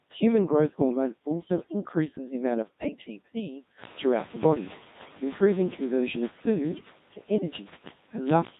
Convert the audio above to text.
Human growth hormone also increases the amount of ATP throughout the body, improving conversion of food to energy and thus